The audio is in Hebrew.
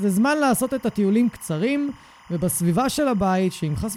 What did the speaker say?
זה זמן לעשות את הטיולים קצרים, ובסביבה של הבית, שאם חס